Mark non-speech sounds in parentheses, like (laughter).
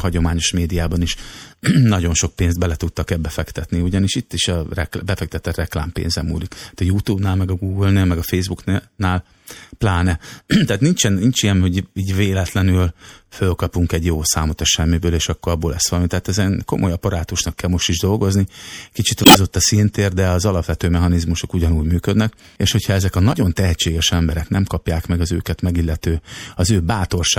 hagyományos médiában is (clears throat) nagyon sok pénzt bele tudtak ebbe fektetni, ugyanis itt is a rekl- befektetett reklámpénze múlik. Hát a YouTube-nál, meg a Google-nél, meg a Facebook-nál pláne. (clears throat) Tehát nincsen, nincs ilyen, hogy így véletlenül fölkapunk egy jó számot a semmiből, és akkor abból lesz valami. Tehát ezen komoly apparátusnak kell most is dolgozni. Kicsit változott a szintér, de az alapvető mechanizmusok ugyanúgy működnek, és hogyha ezek a nagyon tehetséges emberek nem kapják meg az őket megillető, az ő bátorságukat,